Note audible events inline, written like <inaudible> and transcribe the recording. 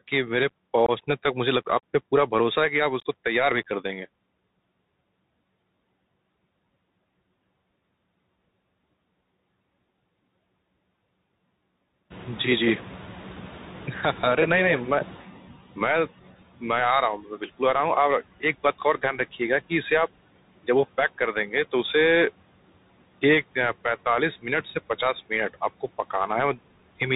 कि मेरे पहुंचने तक मुझे लग, आप पे पूरा भरोसा है कि आप उसको तैयार भी कर देंगे जी जी <laughs> अरे नहीं नहीं मैं मैं मैं आ रहा हूँ मैं बिल्कुल आ रहा हूँ आप एक बात का और ध्यान रखिएगा कि इसे आप जब वो पैक कर देंगे तो उसे एक पैंतालीस मिनट से पचास मिनट आपको पकाना है और धीमी